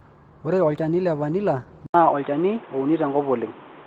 Ore olchani le vanila naa olchani ouni tenkop oleng.